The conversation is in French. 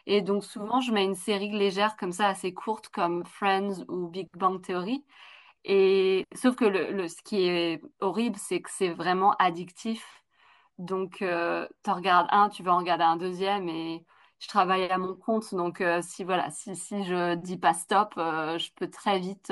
Et donc souvent je mets une série légère comme ça assez courte comme Friends ou Big Bang Theory. Et sauf que le, le ce qui est horrible, c'est que c'est vraiment addictif. Donc, euh, t'en regardes un, tu vas en regarder un deuxième et je travaille à mon compte. Donc, euh, si voilà, si, si je dis pas stop, euh, je peux très vite